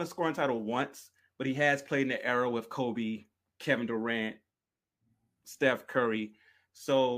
a scoring title once, but he has played in the era with Kobe, Kevin Durant, Steph Curry. So